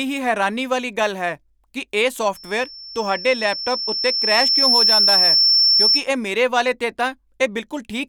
ਹੀ ਹੈਰਾਨੀ ਵਾਲੀ ਗੱਲ ਹੈ ਕਿ ਇਹ ਸਾਫਟਵੇਅਰ ਤੁਹਾਡੇ ਲੈਪਟਾਪ ਉੱਤੇ ਕਰੈਸ਼ ਕਿਉਂ ਹੋ ਜਾਂਦਾ ਹੈ ਕਿਉਂਕਿ ਇਹ ਮੇਰੇ ਵਾਲੇ 'ਤੇ ਤਾਂ ਇਹ ਬਿਲਕੁਲ ਠੀਕ